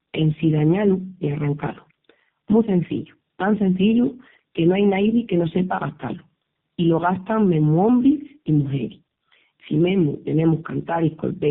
en sin dañá-lu ni arrancá-lu. Mu cenzillu, tan cenzillu que no ai naidi que no sepa gastá-lu i lo gastan mesmu ombris i mugeris. Si mesmu tenemus cantaris col